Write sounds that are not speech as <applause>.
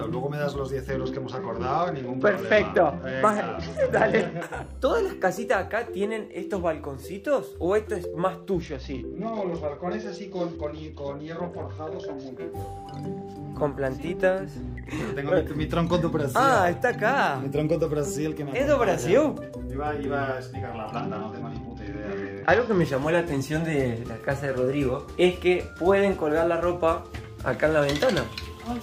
luego me das los 10 euros que hemos acordado, ningún problema. Perfecto. <laughs> Dale. ¿Todas las casitas acá tienen estos balconcitos? ¿O esto es más tuyo así? No, los balcones así con, con, hierro forjado son muy Con plantitas. tengo mi, tronco de Brasil. Ah, está acá. Mi tronco de Brasil que me. ¿Es de Brasil? Iba, iba, a explicar la planta, no tengo ni puta idea Algo que me llamó la atención de la casa de Rodrigo es que pueden colgar la ropa acá en la ventana